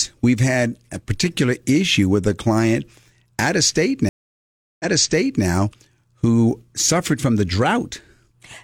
we've had a particular issue with a client out of state now who suffered from the drought.